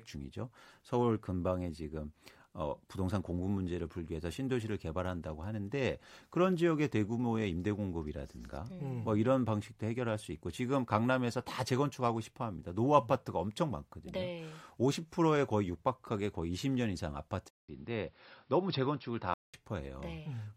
중이죠. 서울 근방에 지금 어, 부동산 공급 문제를 풀기 위해서 신도시를 개발한다고 하는데 그런 지역의 대규모의 임대 공급이라든가 음. 뭐 이런 방식도 해결할 수 있고 지금 강남에서 다 재건축하고 싶어 합니다. 노후 아파트가 엄청 많거든요. 네. 50%에 거의 육박하게 거의 20년 이상 아파트들인데 너무 재건축을 다 하고 싶어 해요. 네.